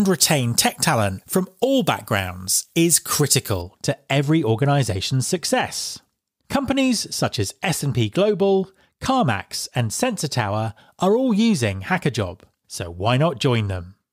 retain tech talent from all backgrounds is critical to every organization's success. Companies such as S&P Global, CarMax, and Sensor Tower are all using Hackajob, so why not join them?